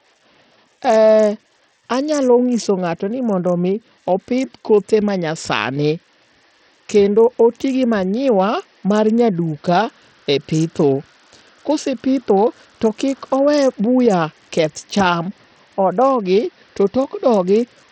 Anyalo ng'iso ng'ato ni mondo mi opidh kothe ma nyasani. Kendo oti gi manyiwa mar nyaduka e pitho. Kose pitho to kik owe buya keth cham. Odo gi. To tok dogi,